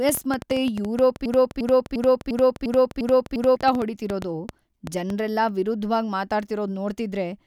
ಮತ್ತೆ ಯುರೋಪಿನ್ ಉಲ್ಟಾ ಹೊಡಿತಿರೋದು, ಜನ್ರೆಲ್ಲ ವಿರುದ್ಧ್‌ವಾಗ್‌ ಮಾತಾಡ್ತಿರೋದ್ ನೋಡ್ತಿದ್ರೆ